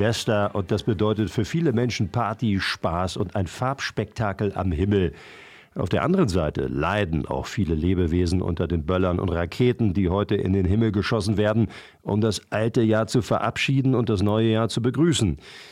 Silvester und das bedeutet für viele Menschen Party, Spaß und ein Farbspektakel am Himmel. Auf der anderen Seite leiden auch viele Lebewesen unter den Böllern und Raketen, die heute in den Himmel geschossen werden, um das alte Jahr zu verabschieden und das neue Jahr zu begrüßen.